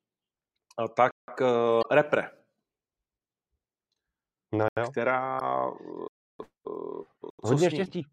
uh, tak uh, repre. No jo. Která... Uh, hodně, štěstí,